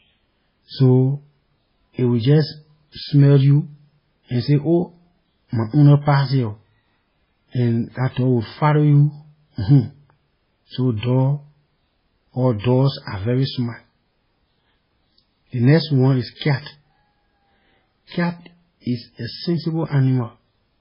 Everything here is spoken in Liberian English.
so it will just smell you and say oh my ownlor passed here oo and dah dog will follow you home so dog or dogs are very smart. The next one is cat, cat is a sensible animal